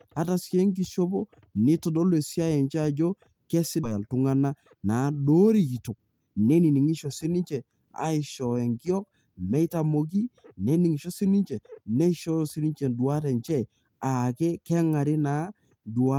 ata iss enkishopo neitodolu esiai enche ajo, kesidai iltungana, naaduo orikito neiningisho sii ninche aishooyo enkiok, neitamoki, neningisho sii ninche. neishooyo sii ninche duat enye aa kengari naa duat